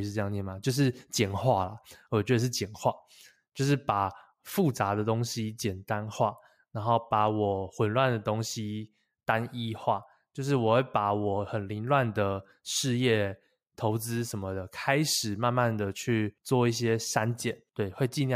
是这样念吗？就是简化了，我觉得是简化，就是把复杂的东西简单化，然后把我混乱的东西单一化。就是我会把我很凌乱的事业、投资什么的，开始慢慢的去做一些删减，对，会尽